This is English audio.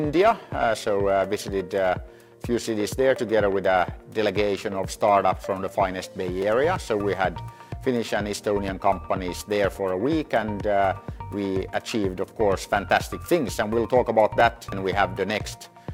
India. Uh, so uh, visited a few cities there together with a delegation of startups from the FinEst Bay Area. So we had Finnish and Estonian companies there for a week and we achieved, of course, fantastic things. And we'll talk about that And we have the next